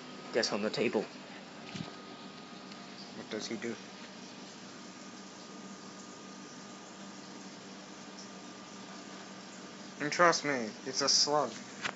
Guess on the table. What does he do? And trust me, it's a slug.